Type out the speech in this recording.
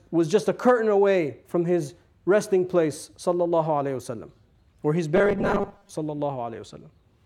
was just a curtain away from his resting place, sallallahu alayhi wasallam, where he's buried now, sallallahu alayhi wasallam.